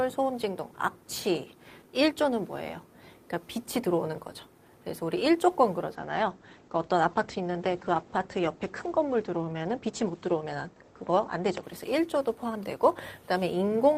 소음 진동, 악취 일조는 뭐예요? 그러니까 빛이 들어오는 거죠. 그래서 우리 일조권 그러잖아요. 그러니까 어떤 아파트 있는데 그 아파트 옆에 큰 건물 들어오면은 빛이 못 들어오면 은 그거 안 되죠. 그래서 1조도 포함되고 그다음에 인공